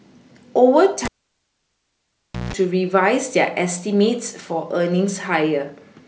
over to revise their estimates for earnings higher